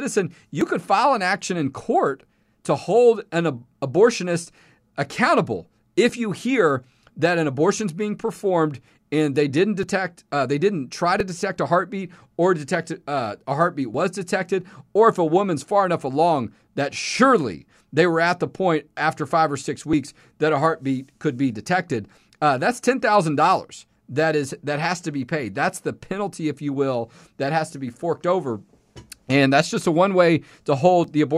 citizen, you could file an action in court to hold an ab- abortionist accountable if you hear that an abortion's being performed and they didn't detect, uh, they didn't try to detect a heartbeat or detect uh, a heartbeat was detected, or if a woman's far enough along that surely they were at the point after five or six weeks that a heartbeat could be detected. Uh, that's ten thousand dollars. That is that has to be paid. That's the penalty, if you will, that has to be forked over, and that's just a one way to hold the